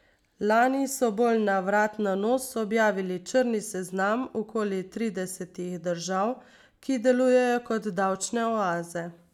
Lani so bolj na vrat na nos objavili črni seznam okoli tridesetih držav, ki delujejo kot davčne oaze.